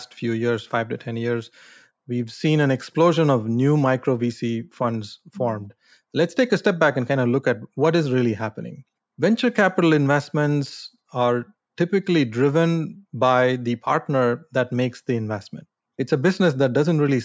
few years, five to 10 years we've seen an explosion of new micro VC funds formed. Let's take a step back and kind of look at what is really happening. Venture capital investments are typically driven by the partner that makes the investment. It's a business that doesn't really